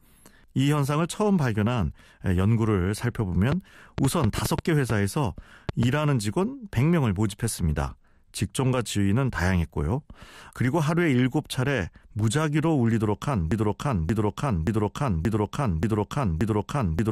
이 현상을 처음 발견한 연구를 살펴보면 우선 다섯 개 회사에서 일하는 직원 100명을 모집했습니다. 직종과 지위는 다양했고요. 그리고 하루에 7차례 무작위로 울리도록 한